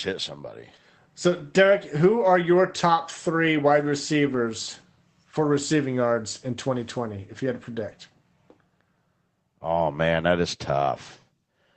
hit somebody. So, Derek, who are your top three wide receivers for receiving yards in 2020, if you had to predict? Oh, man, that is tough.